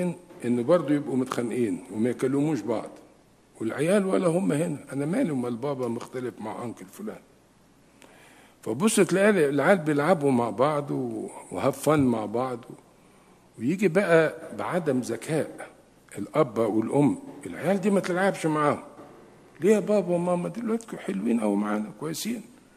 انه برضه يبقوا متخانقين وما يكلموش بعض والعيال ولا هم هنا انا مالي امال البابا مختلف مع انكل فلان فبص تلاقي العيال بيلعبوا مع بعض وهفن مع بعض ويجي بقى بعدم ذكاء الاب والام العيال دي ما تلعبش معاهم ليه يا بابا وماما دلوقتي حلوين قوي معانا كويسين